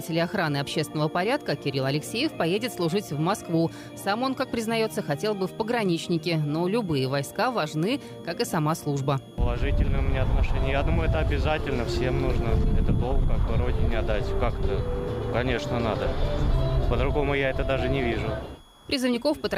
охраны общественного порядка, Кирилл Алексеев, поедет служить в Москву. Сам он, как признается, хотел бы в пограничнике, но любые войска важны, как и сама служба. Положительное у меня отношение. Я думаю, это обязательно, всем нужно. Это долг, который меня дать как-то. Конечно, надо. По-другому я это даже не вижу. Призывников по